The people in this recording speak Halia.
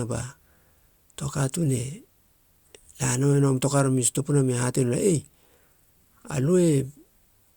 ba toa katuun e lamenama a motokar bemi stopina be hatei noulia ei alu e